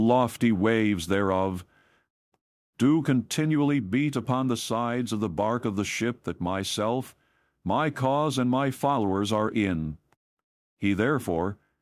lofty waves thereof, do continually beat upon the sides of the bark of the ship that myself my cause and my followers are in. He therefore,